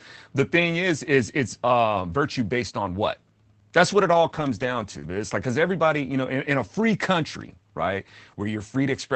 The thing is, is it's uh, virtue based on what? That's what it all comes down to. it's like, because everybody, you know, in, in, a free country, right, where you're free to express